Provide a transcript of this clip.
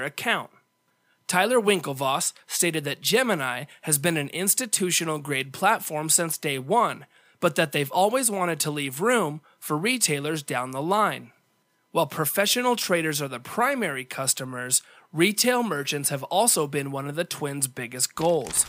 account. Tyler Winklevoss stated that Gemini has been an institutional grade platform since day one, but that they've always wanted to leave room for retailers down the line. While professional traders are the primary customers, retail merchants have also been one of the twins' biggest goals.